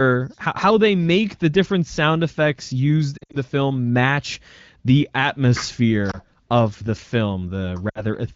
h- how they make the different sound effects used in the film match the atmosphere of the film, the rather